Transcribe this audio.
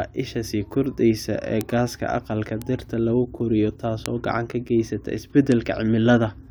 isha sii kordheysa ee gaaska aqalka dhirta lagu koriyo taasoo gacan ka geysata isbedelka cimilada.